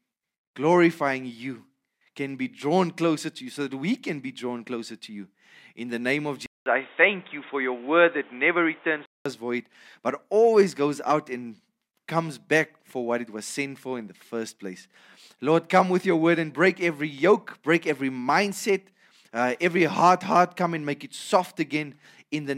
glorifying you, can be drawn closer to you, so that we can be drawn closer to you. In the name of Jesus, I thank you for your word that never returns to us void, but always goes out and comes back for what it was sent for in the first place. Lord, come with your word and break every yoke, break every mindset, uh, every hard heart, come and make it soft again in the